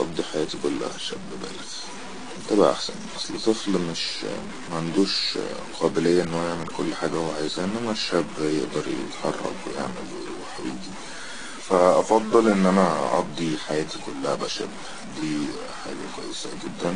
ائضي حياتي كلها شب بالغ لك تبئا احسن اصل طفل مش معندوش قابلية انو يعمل كل حاجة هو عايزها انما الشب يقدر يتحرك ويعمل ويروح ويجي فأفضل ان ائضي حياتي كلها بشب دي حاجة كويسة جدا